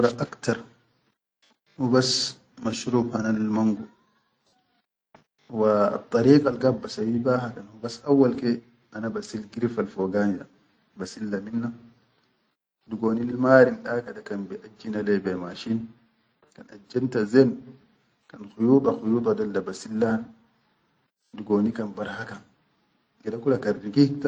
aktar hubas mashrub hanal Mango, wa addariqa al basawwi baha kan hubas awwal ke ana basil girta al fogani da, basilla minna digonil-marin daka kan khuyuda-khuyuda del da basillan dugoni kan bar haka gede kula kan rihita